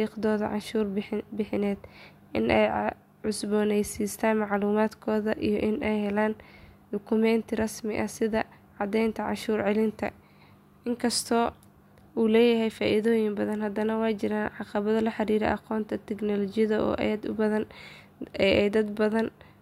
taariikhdooda canshuur bixineed, in ay cusboonaysiiyaan macluumaadkooda iyo in ay helaan dukumenti rasmi ah sida caddeynta canshuur celinta. Inkastoo uu leeyahay faa’iidooyin badan, haddana waxaa jira caqabado la xiriira aqoonta tiknoolajiyadda oo ay dad badan